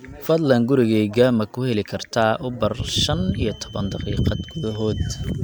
fadlan gurigayga ma ku heli kartaa uber shan iyo toban daqiiqo gudahood